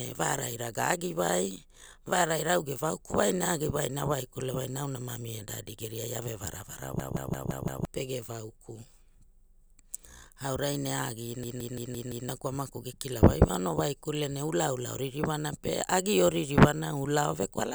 Ne varaira ga agiwai varaira au ge vauku wai ne a agiwai ne a waikule waina aona mami e dadi geri ai ave varavara wai pege vauku aurai ne aagina inaku amaku ge kila wai wa ono laukule ne ulaula o ririwana pe agi o ririwana ula ove